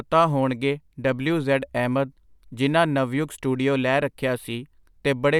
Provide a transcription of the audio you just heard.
ਹੋਣਗੇ W. Z. Ahmad, ਜਿਨ੍ਹਾਂ Navyug studio ਲੈ ਰੱਖਿਆ ਸੀ, ਤੇ ਬੜੇ